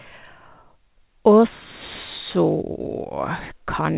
Og så kan